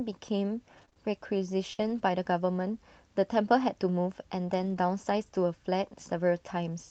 became requisitioned by the government the temple had to move and then downsize to A flat several times